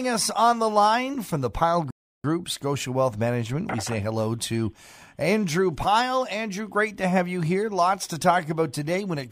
us on the line from the Pyle Group, Scotia Wealth Management, we say hello to Andrew Pyle. Andrew, great to have you here. Lots to talk about today when it